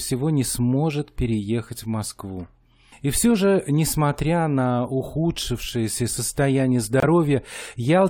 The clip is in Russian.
всего, не сможет переехать в Москву. И все же, несмотря на ухудшившееся состояние здоровья, ялтинский